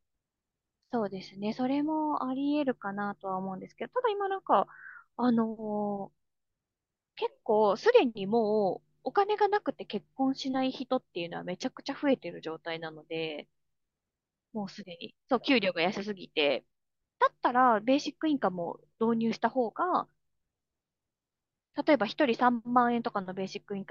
そうですね。それもあり得るかなとは思うんですけど、ただ今なんか、あのー結構すでにもうお金がなくて結婚しない人っていうのはめちゃくちゃ増えてる状態なので、もうすでに。そう、給料が安すぎて。だったら、ベーシックインカムを導入した方が、例えば一人3万円とかのベーシックインカ